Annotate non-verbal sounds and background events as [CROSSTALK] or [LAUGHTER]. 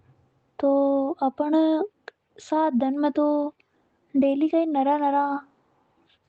[UNINTELLIGIBLE] डेली का नरा सारा